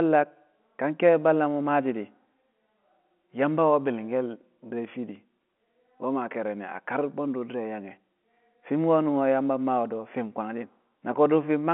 balla ka ke̱e̱bi̱ balla mu̱ maa shi di̱ Yamba we̱ bi̱li̱ngke̱l di̱re̱ fiidi we̱ maa ke̱re̱ne̱ a kar bwe̱ndu̱ di̱re̱ yang e̱. Fi̱m ko̱nu̱n Yamba maa we̱ do̱ fi̱m kwangshi̱n na ko̱du̱ fi̱m